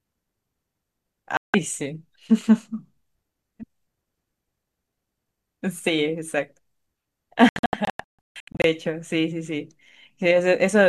Ay, sí. Sí, De hecho, sí, sí, sí. Sí, eso, eso